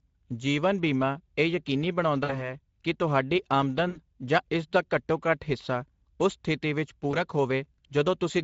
ਜੀਵਨ ਬੀਮਾ ਇਹ ਯਕੀਨੀ ਬਣਾਉਂਦਾ ਹੈ ਕਿ ਤੁਹਾਡੀ ਆਮਦਨ ਜਾਂ ਇਸ ਦਾ ਘੱਟੋ ਘੱਟ ਹਿੱਸਾ ਉਸ ਸਥਿਤੀ ਵਿੱਚ ਪੂਰਕ ਹੋਵੇ ਜਦੋਂ ਤੁਸੀਂ